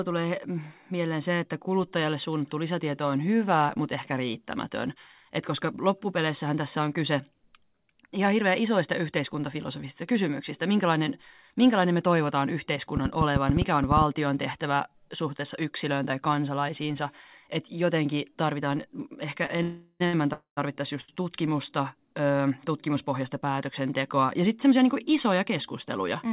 tulee mieleen se, että kuluttajalle suunnattu lisätieto on hyvä, mutta ehkä riittämätön. Et koska loppupeleissähän tässä on kyse ihan hirveän isoista yhteiskuntafilosofisista kysymyksistä. Minkälainen, minkälainen me toivotaan yhteiskunnan olevan, mikä on valtion tehtävä suhteessa yksilöön tai kansalaisiinsa. Että jotenkin tarvitaan, ehkä enemmän tarvittaisiin just tutkimusta, tutkimuspohjasta päätöksentekoa ja sitten semmoisia niin isoja keskusteluja.